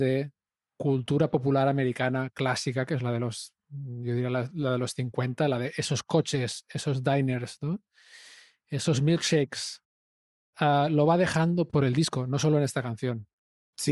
de cultura popular americana clásica, que es la de los, yo diría la de los 50, la de esos coches, esos diners, ¿no? esos milkshakes, ah, lo va dejando por el disco, no solo en esta canción. Sí,